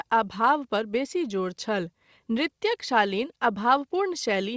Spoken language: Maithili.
आ भवग पर बेसी जोर छल, नृत्यक शालीन आ भावपूर्ण शैली